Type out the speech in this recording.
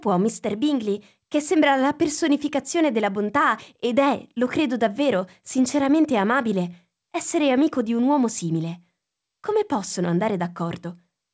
può Mr. Bingley, che sembra la personificazione della bontà ed è, lo credo davvero, sinceramente amabile, essere amico di un uomo simile? Come possono andare d'accordo?